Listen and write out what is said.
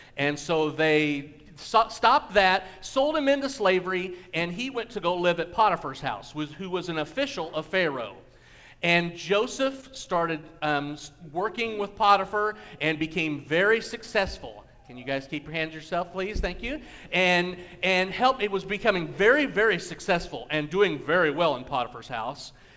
and so they so, stopped that, sold him into slavery, and he went to go live at Potiphar's house, was, who was an official of Pharaoh. And Joseph started um, working with Potiphar and became very successful. Can you guys keep your hands yourself, please? Thank you. And and help. It was becoming very, very successful and doing very well in Potiphar's house.